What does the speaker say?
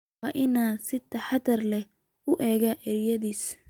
Waa inaan si taxadar leh u eegno erayadaas